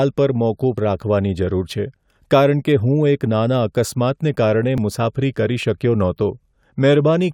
પર મોકૂફ રાખવાની જરૂર છે કારણ કે હું એક નાના અકસ્માતને કારણે મુસાફરી કરી શક્યો ન હતો. મહેરબાની